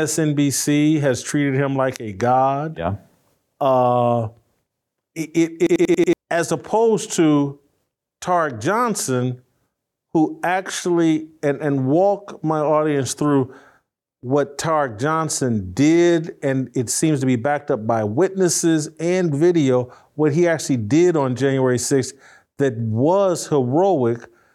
MSNBC has treated him like a god. Yeah. Uh, it, it, as opposed to Tarik Johnson, who actually and and walk my audience through what Tarik Johnson did, and it seems to be backed up by witnesses and video, what he actually did on January 6th that was heroic,